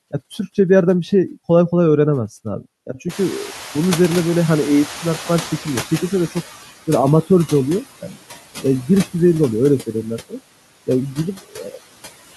Ya Türkçe bir yerden bir şey kolay kolay öğrenemezsin abi. Ya çünkü bunun üzerine böyle hani eğitimler falan çekilmiyor. Çekilse de çok böyle amatörce oluyor. Ya- ya giriş düzeyinde oluyor öyle söyleyeyim ben sana. Ya gidip